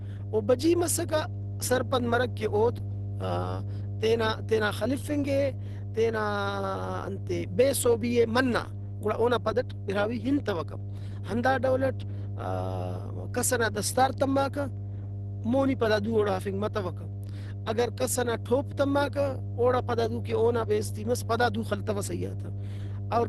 او بجی مسکہ سرپند مرک کہ اود تینا تینا خلفنگے تینا انتے بے سوبی ئے منا گڑا اونا پدٹ براہوئی ہنتوکہ ہندا ڈولٹ کس ئنا دستار تماکہ مونی پدا دُو اوڑا ہرفنگ متوکہ اگر کس ئنا ٹوپ تماکہ اوڑا پدا دو کہ اونا بے عزتی مس پدا دُو خلتوسہ ایہا تہ اور